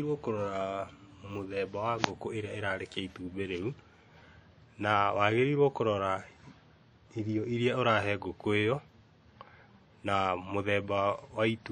kũrora mũthemba wa gũkũ ĩrĩa ĩrarekea ĩtũmbĩ rĩu, na wagĩrĩirwo kũrora irio iria ũrahe gũkũ ĩyo. Na mũtheba wa